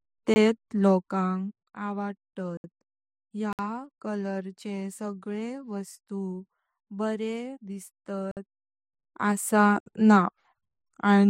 तेते लोकांग आवडतात। या कलरचे सगळे वस्तू बरे दिसतात असा न्हा।